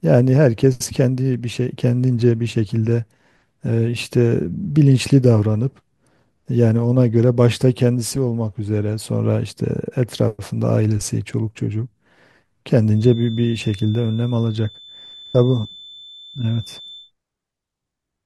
Yani herkes kendi bir şey kendince bir şekilde Eee, işte bilinçli davranıp yani ona göre başta kendisi olmak üzere sonra işte etrafında ailesi, çoluk çocuk kendince bir, bir şekilde önlem alacak. Tabii. Evet.